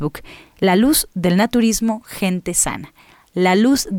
La Luz del Naturismo Gente Sana. La Luz